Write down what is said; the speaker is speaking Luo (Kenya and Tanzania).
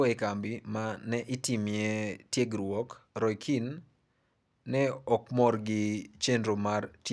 e kambi ma ne itimee tiegruok, Roy Keane ne ok mor gi chenro mar